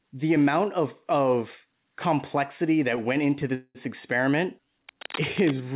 The amount of of complexity that went into this experiment is